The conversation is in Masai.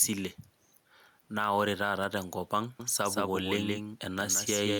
esile. Naa ore taata tenkop ang', sapuk oleng enasiai